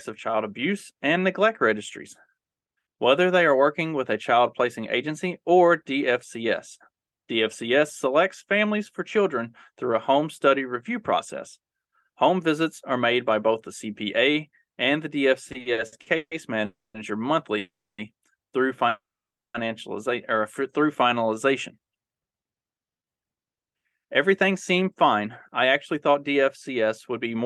of child abuse and neglect registries whether they are working with a child placing agency or DFCS. DFCS selects families for children through a home study review process. Home visits are made by both the CPA and the DFCS case manager monthly through financialization or through finalization. Everything seemed fine. I actually thought DFCS would be more